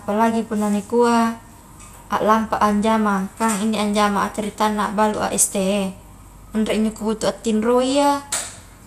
apalagi punna nikua a lampa a njama, kang inni anjama a caritanna abbalu a es teh, anre injo ku butu attinro i iya